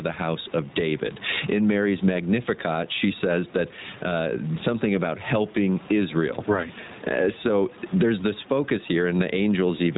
the house of David. In Mary's Magnificat, she says that uh, something about helping Israel. Right. Uh, so there's this focus here, and the angels even